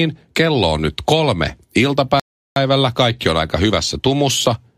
kello on nyt kolme iltapäivällä, kaikki on aika hyvässä tumussa,